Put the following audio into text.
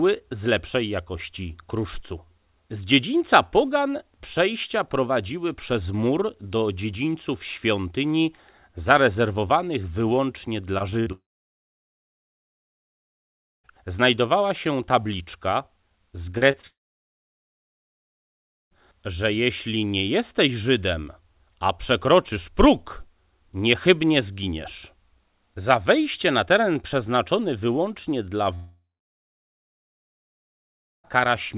z lepszej jakości kruszcu. Z dziedzińca pogan przejścia prowadziły przez mur do dziedzińców świątyni zarezerwowanych wyłącznie dla Żydów. znajdowała się tabliczka z greckim że jeśli nie jesteś Żydem, a przekroczysz próg, niechybnie zginiesz. Za wejście na teren przeznaczony wyłącznie dla kara